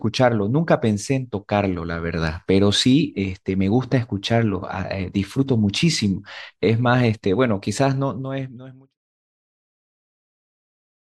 escucharlo. Nunca pensé en tocarlo, la verdad, pero sí, este, me gusta escucharlo, a- eh, disfruto muchísimo. Es más, este, bueno, quizás no, no es, no es mucho tu, tu target, pero eh, eh,